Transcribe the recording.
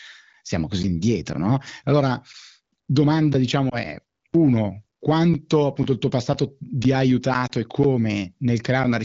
siamo così indietro, no? Allora, domanda, diciamo, è, uno, quanto appunto il tuo passato vi ha aiutato e come nel creare una